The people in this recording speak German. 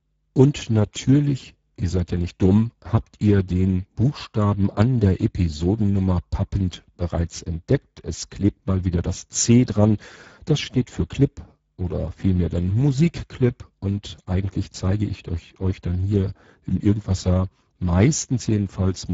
Und natürlich, ihr seid ja nicht dumm, habt ihr den Buchstaben an der Episodennummer pappend bereits entdeckt. Es klebt mal wieder das C dran. Das steht für Clip oder vielmehr dann Musikclip. Und eigentlich zeige ich euch, euch dann hier im Irgendwasser meistens jedenfalls